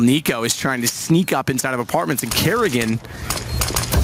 NiKo is trying to sneak up inside of apartments, and karrigan,